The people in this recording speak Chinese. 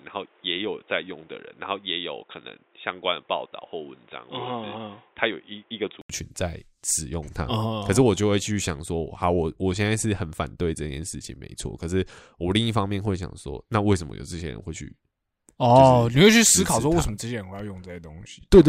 然后也有在用的人，然后也有可能相关的报道或文章，或者是他有一一个族群在。使用它，可是我就会去想说，好，我我现在是很反对这件事情，没错。可是我另一方面会想说，那为什么有这些人会去？哦，你会去思考说，为什么这些人会要用这些东西？对对